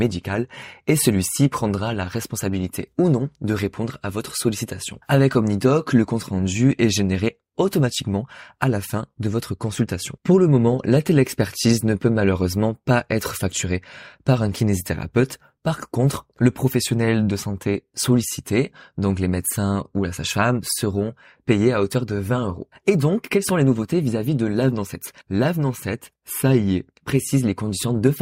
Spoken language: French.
médical et celui-ci prendra la responsabilité ou non de répondre à votre sollicitation. Avec Omnidoc, le compte rendu est généré automatiquement à la fin de votre consultation. Pour le moment, la téléexpertise ne peut malheureusement pas être facturée par un kinésithérapeute par contre, le professionnel de santé sollicité, donc les médecins ou la sage-femme, seront payés à hauteur de 20 euros. Et donc, quelles sont les nouveautés vis-à-vis de l'avenant 7 7, ça y est, précise les conditions de